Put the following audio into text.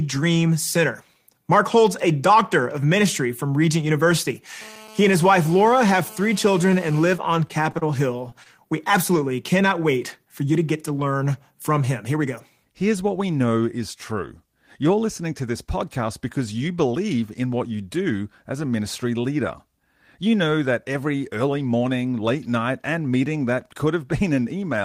Dream Center. Mark holds a doctor of ministry from Regent University. He and his wife Laura have three children and live on Capitol Hill. We absolutely cannot wait for you to get to learn from him. Here we go. Here's what we know is true. You're listening to this podcast because you believe in what you do as a ministry leader. You know that every early morning, late night, and meeting that could have been an email